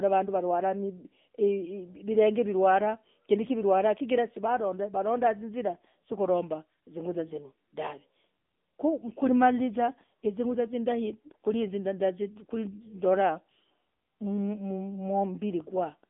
navalwalah, vilenge. vilwalah, kindikii vilwalah chigirah valondah dahvee. walondah, izirah zalombaah, zuguzah. zinoo, dahvee. ku. kuramazirah, zuguzah zindai. kulindolah. kumbirikwange.